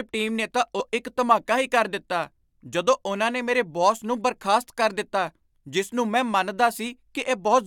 team ਨੇ ਤਾਂ ਇੱਕ ਧਮਾਕਾ ਹੀ ਕਰ ਦਿੱਤਾ ਜਦੋਂ ਉਨ੍ਹਾਂ ਨੇ ਮੇਰੇ ਬੌਸ ਨੂੰ ਬਰਖ਼ਾਸਤ ਕਰ ਦਿੱਤਾ ਜਿਸ ਨੂੰ ਮੈਂ ਮੰਨਦਾ ਸੀ ਕਿ ਇਹ ਬਹੁਤ